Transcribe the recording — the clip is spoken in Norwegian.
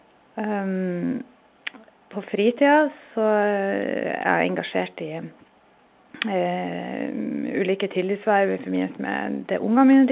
På fritida så er jeg engasjert i ulike tillitsverv i forbindelse med det ungene mine